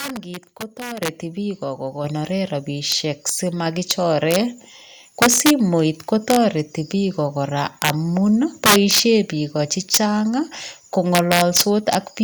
Bankit kotoreti bik kogonoren rabisiek si magichoren, ko simoit ko tareti bik abogora amun ii boisien bik o chechang kongalalsot ak